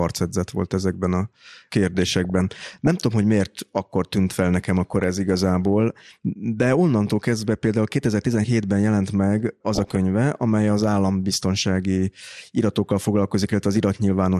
harcedzett volt ezekben a kérdésekben. Nem tudom, hogy miért akkor tűnt fel nekem akkor ez igazából, de onnantól kezdve például 2017-ben jelent meg az a könyve, amely az állambiztonsági iratokkal foglalkozik, illetve az